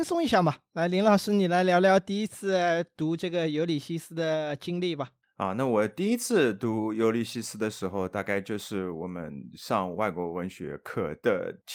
松一下嘛，来，林老师，你来聊聊第一次读这个《尤里西斯》的经历吧。啊，那我第一次读《尤里西斯》的时候，大概就是我们上外国文学课的